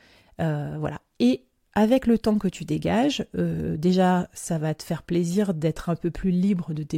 Euh, voilà. Et avec le temps que tu dégages, déjà, ça va te faire plaisir d'être un peu plus libre de tes